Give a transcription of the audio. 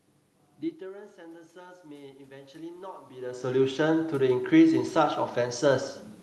deterrent sentences may eventually not be the solution to the increase in such offences